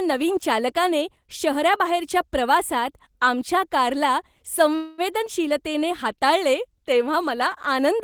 नवीन चालकाने शहराबाहेरच्या प्रवासात आमच्या कारला संवेदनशीलतेने हाताळले तेव्हा मला आनंद